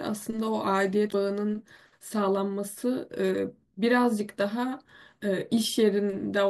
aslında o aidiyet bağının sağlanması e, birazcık daha e, iş yerinde